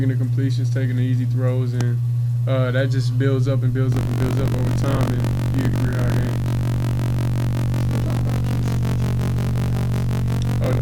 the completions, taking the easy throws, and uh, that just builds up and builds up and builds up over time, then you get career high games. talk about the chemistry that you built up with Dallas. Oh,